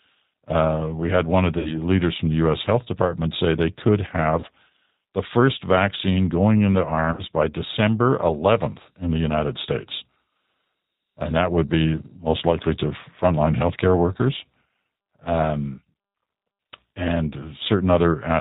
Uh, we had one of leaders from the U.S. Health Department say they could have – the first vaccine going into arms by December 11th in the United States. And that would be most likely to frontline healthcare workers um, and certain other